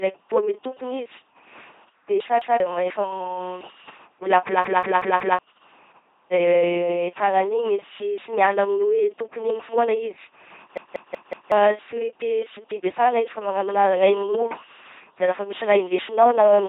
miraikim-po amin'ny tompony izy, de saka da mahefa m- milapilapy amin'olo, de tagnany igny sy sy miala amin'ny o- tompogny egny foagna izy, de magnano an'azy izy efa sy pi- sy biby ansahana izy fa magnano agna haignin'olo, de rehefa misy raha hindesinao na